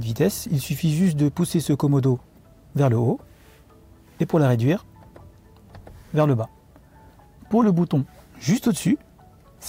vitesse, il suffit juste de pousser ce commodo vers le haut et pour la réduire, vers le bas. Pour le bouton juste au-dessus, c'est